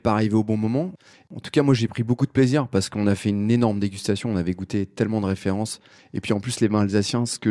pas arrivé au bon moment. En tout cas, moi, j'ai pris beaucoup de plaisir parce qu'on a fait une énorme dégustation. On avait goûté tellement de références. Et puis, en plus, les vins alsaciens, ce que